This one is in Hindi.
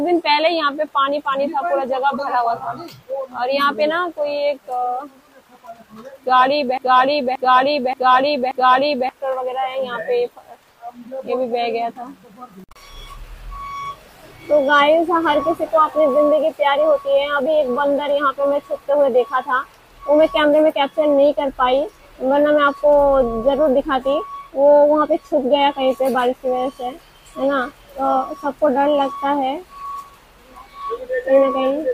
दिन पहले यहाँ पे पानी पानी था पूरा जगह भरा हुआ था और यहाँ पे ना कोई एक गाड़ी बह ट्रैक्टर वगैरह है यहाँ पे ये भी बह गया था तो गाइस हाँ, हर किसी को अपनी ज़िंदगी प्यारी होती है अभी एक बंदर यहाँ पे मैं छुपते हुए देखा था वो मैं कैमरे में कैप्चर नहीं कर पाई वरना मैं आपको ज़रूर दिखाती वो वहाँ पे छुप गया कहीं पे बारिश की वजह से है ना तो सबको डर लगता है कहीं ना कहीं